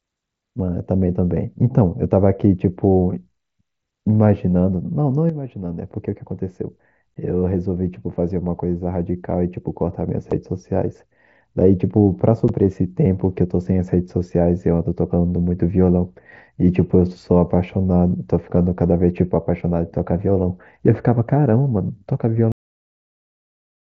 Mano, eu também, também. Então, eu tava aqui, tipo, Imaginando, não, não imaginando, é porque o que aconteceu? Eu resolvi, tipo, fazer uma coisa radical e, tipo, cortar minhas redes sociais. Daí, tipo, pra suprir esse tempo que eu tô sem as redes sociais, eu ando tocando muito violão. E, tipo, eu sou apaixonado, tô ficando cada vez, tipo, apaixonado de tocar violão. E eu ficava, caramba, mano, tocar violão